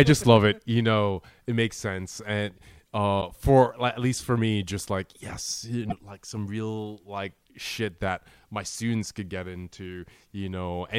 just love it. You know, it makes sense, and uh, for like, at least for me, just like yes, you know, like some real like shit that my students could get into. You know,